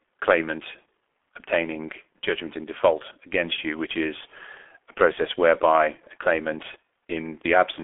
claimant obtaining judgment in default against you, which is a process whereby a claimant, in the absence